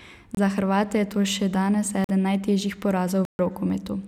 Za Hrvate je to še danes eden najtežjih porazov v rokometu.